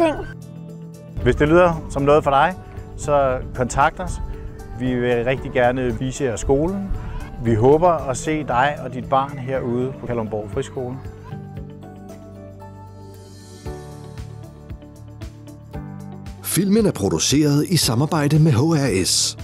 ting. Hvis det lyder som noget for dig, så kontakt os. Vi vil rigtig gerne vise jer skolen. Vi håber at se dig og dit barn herude på Kalundborg Friskole. Filmen er produceret i samarbejde med HRS.